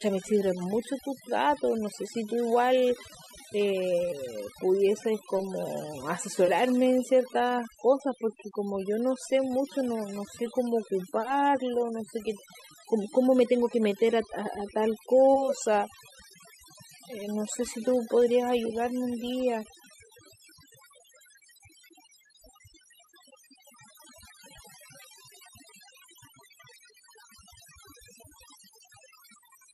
me sirven mucho tus datos, no sé si tú igual eh, pudieses como asesorarme en ciertas cosas, porque como yo no sé mucho, no, no sé cómo ocuparlo, no sé qué, te- cómo, cómo me tengo que meter a, ta- a tal cosa, eh, no sé si tú podrías ayudarme un día.